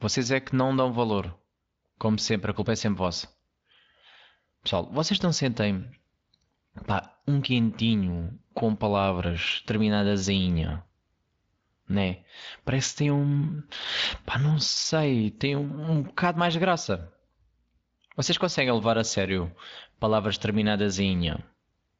Vocês é que não dão valor. Como sempre, a culpa é sempre vossa. Pessoal, vocês não sentem pá, um quentinho com palavras terminadas em inha? Né? Parece que tem um. pá, não sei, tem um, um bocado mais de graça. Vocês conseguem levar a sério palavras terminadas em inha?